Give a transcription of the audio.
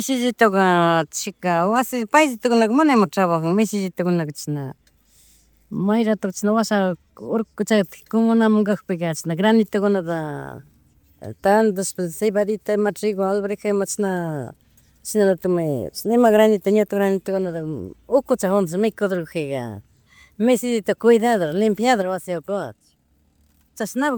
Mishillituka chika wasi payllitukunaka mana ima trabajan, mishillitukunaka chishna, may rato chisna wasa urku chaytik comunamunkakpika chishna granitukunata tandashn cebadita, ima trigo, alverja ima chishna chishlatikmi, chishna ima granito ñuto granito ukucha jundash mikudor kajika mishillito cuidador, limpiador wasi ukuta, chashnapuk